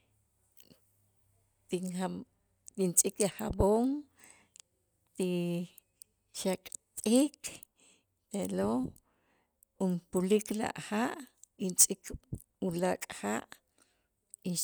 tinjan tintz'ik a' jabón ti ch'aksik te'lo' unpulik la ja' intz'ik ulaak' ja'